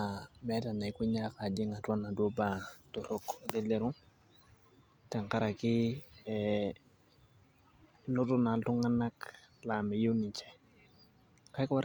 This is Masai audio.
meeta enaiko pee inyaaka ajing inaduoo naa torok elelero tenkaraki ee inoto naa iltunganak laa meyieu ninche. kake ore